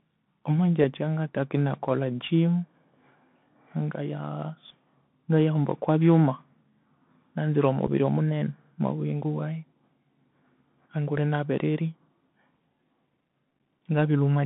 Omwa ngyakya ngathaka enakolha egym engayasu engaya humba okwa byuma nganzire omubiri omu nene omwa buyingo bwaghe angulhi enabirirya ngabilhwa omwa